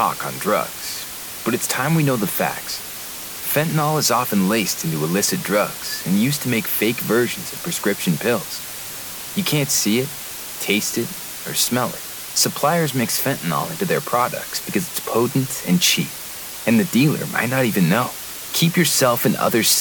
talk on drugs, but it's time we know the facts. Fentanyl is often laced into illicit drugs and used to make fake versions of prescription pills. You can't see it, taste it, or smell it. Suppliers mix fentanyl into their products because it's potent and cheap, and the dealer might not even know. Keep yourself and others